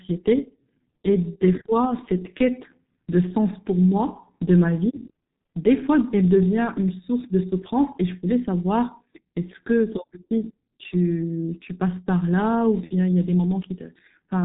anxiété. Et des fois, cette quête de sens pour moi, de ma vie, des fois, elle devient une source de souffrance. Et je voulais savoir, est-ce que toi aussi, tu, tu passes par là ou bien il y a des moments qui te- enfin,